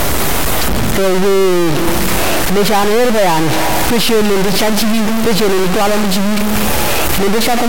to we meshanay ti fo yani poshere no ti shan shege, poshereno te twelomn to shige me ti sha